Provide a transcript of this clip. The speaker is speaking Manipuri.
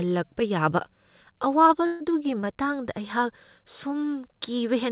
ꯌꯥꯕ ꯑꯋꯥꯕ ꯑꯗꯨꯒꯤ ꯃꯇꯥꯡꯗ ꯑꯩꯍꯥꯛ ꯁꯨꯝ ꯀꯤꯕ